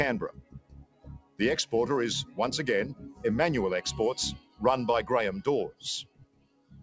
Canberra. The exporter is, once again, Emanuel Exports, run by Graham Daws.